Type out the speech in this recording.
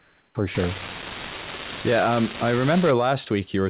for sure. Yeah, um, I remember last week you were